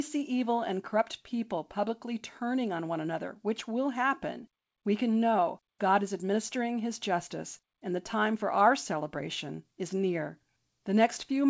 see evil and corrupt people publicly turning on one another, which will happen, we can know God is administering his justice, and the time for our celebration is near. The next few